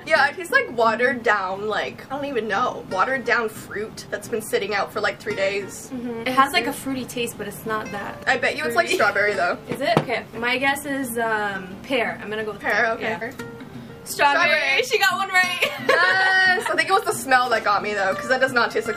yeah, it tastes like watered down, like, I don't even know, watered down fruit that's been sitting out for like three days. Mm -hmm. It has like a fruity taste, but it's not that. I bet you fruity. it's like strawberry though. Is it? Okay. My guess is um, pear. I'm gonna go with pear. pear. okay. Yeah. Strawberry. strawberry. She got one right. yes. I think it was the smell that got me though, because that does not taste like